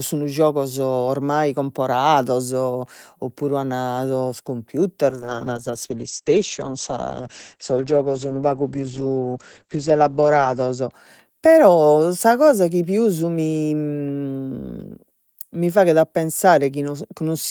sun giogos oramai comporados, o puru an sos computer an sas Play Station sa sos giogos unu pagu pius pius elaborados, però sa cosa chi pius mi faghet a pensare chi no chi non